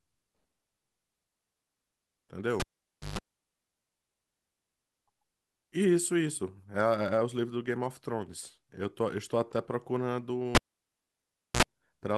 entendeu? E isso, isso. É, é é os livros do Game of Thrones. Eu tô, eu estou até procurando uma pra